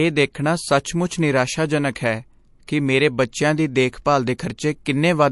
ਇਹ ਦੇਖਣਾ ਸੱਚਮੁੱਚ ਨਿਰਾਸ਼ਾਜਨਕ ਹੈ ਕਿ ਮੇਰੇ ਬੱਚਿਆਂ ਦੀ ਦੇਖਭਾਲ ਦੇ ਖ਼ਰਚੇ ਕਿੰਨੇ ਵੱਧ